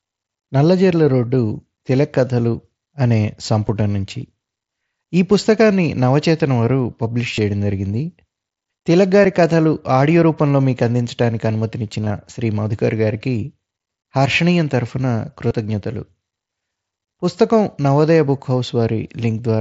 Nallajerla road Tilak కథలు అనే సంపుటం నుంచి ఈ పుస్తకాన్ని నవచేతన వారు పబ్లిష్ చేయడం జరిగింది తిలక్ గారి కథలు ఆడియో రూపంలో మీకు అందించడానికి అనుమతినిచ్చిన శ్రీ మధుకర్ గారికి హర్షణీయం తరఫున కృతజ్ఞతలు పుస్తకం నవోదయ బుక్ హౌస్ వారి లింక్